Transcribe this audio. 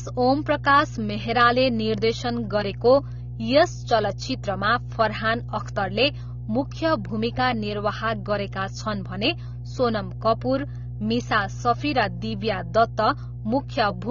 ओमप्रकाश मेहराले निर्देशन गरेको यस चलचित्रमा फरहान अख्तरले मुख्य भूमिका निर्वाह गरेका छन् भने सोनम कपुर, मिसा सफी र दिव्या दत्त मुख्य